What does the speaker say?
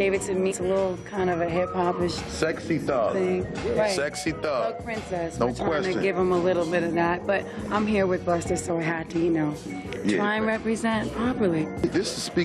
Davidson meets a little kind of a hip hopish sexy thug thing. Right. Sexy thug. Thug princess. No We're trying to give him a little bit of that, but I'm here with Busta, so I had to, you know, yeah. try and represent properly. This speaks